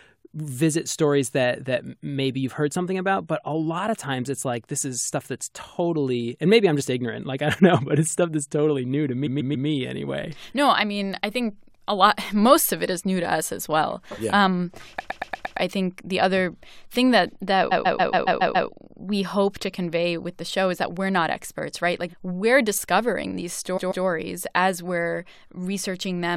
visit stories that that maybe you've heard something about, but a lot of times it's like this is stuff that's totally and maybe I'm just ignorant, like I don't know, but it's stuff that's totally new to me anyway. No, I mean, I think a lot most of it is new to us as well yeah. um, i think the other thing that that we hope to convey with the show is that we're not experts right like we're discovering these stories as we're researching them